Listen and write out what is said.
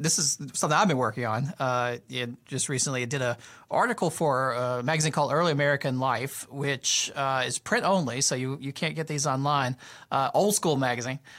this is something I've been working on. Uh, just recently, I did an article for uh, a magazine called Early American Life, which uh, is print only, so you, you can't get these online. Uh, old school magazine,